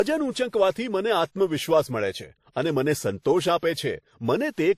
વજન ઊંચકવાથી મને આત્મવિશ્વાસ મળે છે અને મને સંતોષ આપે છે. મને તે